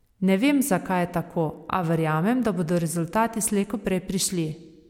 Ne vem, zakaj je tako, a verjamem, da bodo rezultati slej ko prej prišli.